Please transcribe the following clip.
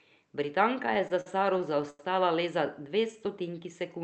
Britanka je za Saro zaostala le za dve stotinki